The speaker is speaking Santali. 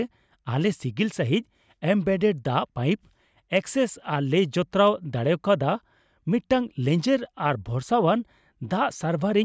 ᱟᱞᱮ ᱥᱤᱜᱤᱞ ᱥᱟᱹᱦᱤᱡ ᱮᱢᱵᱮᱰᱰᱮᱰ ᱫᱟᱜ ᱯᱟᱭᱤᱯ ᱮᱠᱥᱮᱥ ᱟᱨ ᱞᱮ ᱡᱚᱛᱨᱟᱣ ᱫᱟᱲᱮᱠᱟᱣᱫᱟ, ᱢᱤᱫᱴᱟᱝ ᱞᱮᱸᱡᱮᱨ ᱟᱨ ᱵᱷᱚᱨᱥᱟᱣᱟᱱ ᱫᱟᱜ ᱥᱟᱨᱵᱷᱟᱨ